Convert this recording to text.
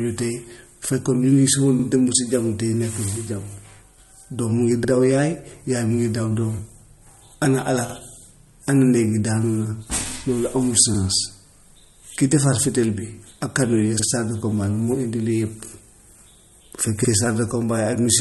tey bu fekkoon ñu ngi si woon démb si jàmm, tey nekkuñ si jàmm. Doom mu ngi daw yaay, yaay mu ngi daw doom, ana alal, ana néeg yi daanu daanu na, lolu amut sens. Ki defar fetel bi ak camion yi chars de combat yi moo indi lii yëpp, bu fekkee chars de combat yi ak missiles